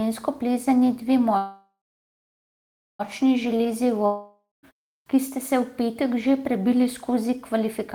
slovensko plezanje dve močni železi v ki sta se v petek že prebili skozi kvalifikacije